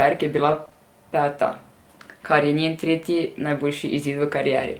Ferk je bila peta, kar je njen tretji najboljši izid v karieri.